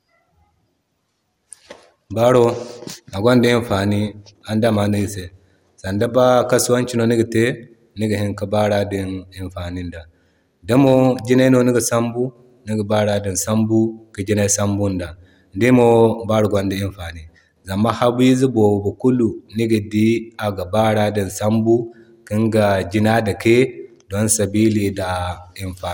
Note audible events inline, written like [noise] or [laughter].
[noise] Baro agonda imfani andamayze se Sanda ba kasuwancu no niga te niga hini ka baara din imfani da. Di mo ginay no niga sambun ni ga baara din sambu ki ginay sambun da. Ni dii mo baaro gwanda imfani zama habize boobo kulu ni ga di aga baara din sambu kin ga gina dake don sabili da imfani